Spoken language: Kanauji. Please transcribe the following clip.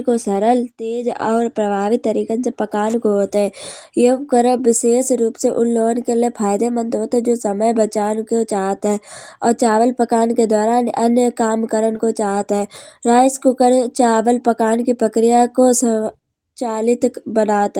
को सरल तेज और प्रभावी तरीकेन से पकान को होत है। यो उपकरण विशेष रूप से उन लोगन के लाए फायदेमंद होत है। जो समय बचान को चाहत है। और चावल पकान के दौरान अन्या काम करन को चाहत है। राइस कूकर चावल पकान की प्रक्रिया को संचालित बनत